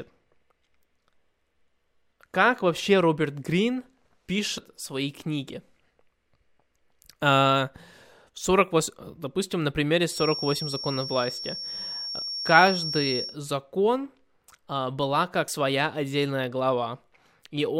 как вообще Роберт Грин пишет свои книги? А, 48, допустим, на примере 48 законов власти каждый закон а, была как своя отдельная глава. И